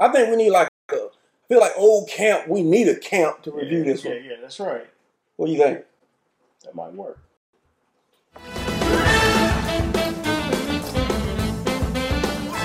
I think we need like a, I feel like old camp, we need a camp to review yeah, this yeah, one. Yeah, yeah, that's right. What do you think? That might work.